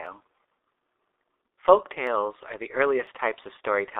Tale. Folk tales are the earliest types of storytelling